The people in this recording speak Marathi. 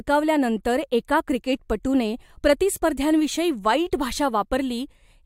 झळकावल्यानंतर एका क्रिकेटपटूने प्रतिस्पर्ध्यांविषयी वाईट भाषा वापरली